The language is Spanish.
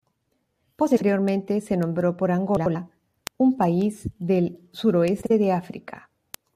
Posteriormente se nombró por Angola, un país del suroeste de África.